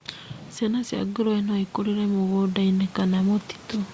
Ciana cia ngũrũe no ikũrĩre mĩgũnda-inĩ kana mũtitu.